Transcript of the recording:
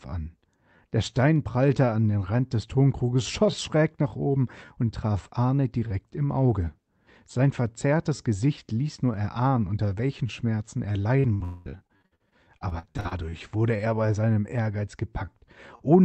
an. Der Stein prallte an den Rand des Tonkruges, schoss schräg nach oben und traf Arne direkt im Auge. Sein verzerrtes Gesicht ließ nur erahnen, unter welchen Schmerzen er leiden musste. Aber dadurch wurde er bei seinem Ehrgeiz gepackt. Ohne